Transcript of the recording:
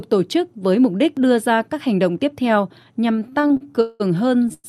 tổ chức với mục đích đưa ra các hành động tiếp theo nhằm tăng cường hơn